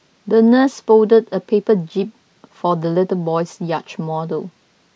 the nurse folded a paper jib for the little boy's yacht model